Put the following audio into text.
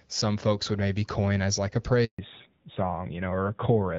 some folks would maybe coin as like a praise song, you know, or a chorus